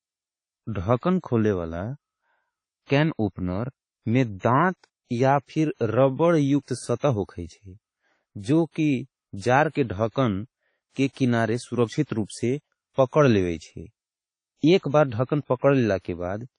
धखन खोलेवला can opener में दान्त या फिर रबड यूक्त सतः होगा है जो की जार के धखन के किनारे सुरक्षित रूप से पकड़ लेवा है। एक बार धखन पकड़ लेला के बाद